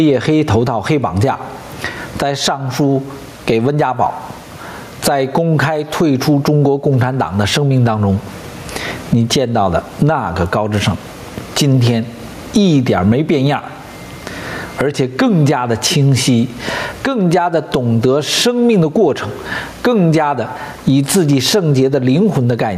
夜黑头套黑绑架》，在上书给温家宝，在公开退出中国共产党的声明当中。你见到的那个高志胜，今天一点没变样，而且更加的清晰，更加的懂得生命的过程，更加的以自己圣洁的灵魂的概